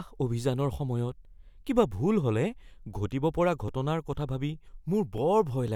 অভিযানৰ সময়ত কিবা ভুল হ’লে ঘটিব পৰা ঘটনাৰ কথা ভাবি মোৰ বৰ ভয়